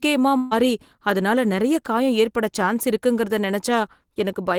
கேமா மாறி அதனால நிறைய காயம் ஏற்படச் சான்ஸ் இருக்குங்கிறத நினச்சா எனக்கு